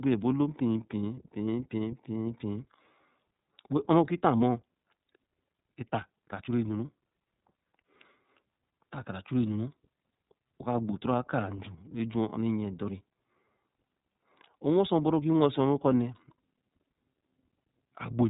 pei-pei pei pei pei pei, wen or ru ki t aan mōo etta ka ra churu enu ru etta ka ra chu renu ru won ka gbo to o kaā ju re j̄u wa ho re yen do re, e wen se bo ru, ro ki wen se ru ho re ō ka nn̄a a gbo